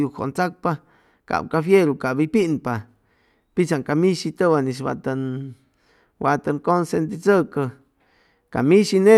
yucjʉ ʉn tzacpa cap ca fiuru cap hʉy pinpa pitzaŋ ca mishi tʉwan'is wa tʉn wa tʉn consentichʉcʉ ca mishi nete